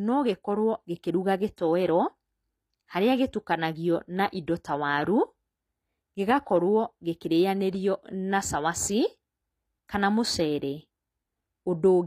no gĩkorwo gĩkĩruga gĩtoero, harĩa gĩtukanagio na indo ta waru, gĩgakorwo gĩkĩrĩanĩrio na cabaci kana mũcere. Ũndũ